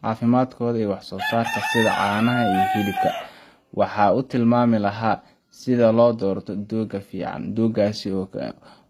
waxan u tilmami laha sitha lo dorto doga coska,